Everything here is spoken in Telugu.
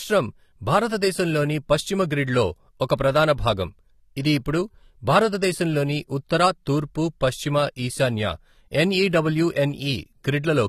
రాష్ట్రం భారతదేశంలోని పశ్చిమ గ్రిడ్ లో ఒక ప్రధాన భాగం, ఇది ఇప్పుడు భారతదేశంలోని ఉత్తర, తూర్పు, పశ్చిమ, ఈశాన్య, ఎన్ఈడబ్లుఎన్ఈ గ్రిడ్ల